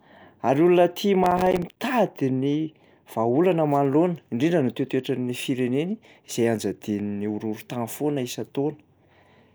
ary olona tia mahay mitady ny vahaolana manoloana indrindra ny toetoetry ny fireneny izay ianjadian'ny horohorontany foana isan-taona,